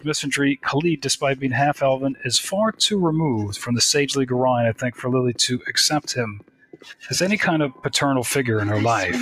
misinfantry, Khalid, despite being half elven, is far too removed from the sagely Gorion, I think, for Lilly to accept him as any kind of paternal figure in her There's life.